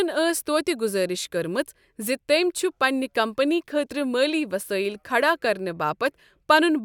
ٲس توتہِ گُزٲرش کٔرمٕژ زِ تٔمۍ چھ پنٛنہِ کمپٔنی خٲطرٕ مٲلی وصٲیِل كھڈا کرنہٕ باپتھ پنُن